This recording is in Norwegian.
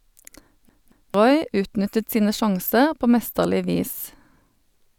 Nistelrooy utnyttet sine sjanser på mesterlig vis.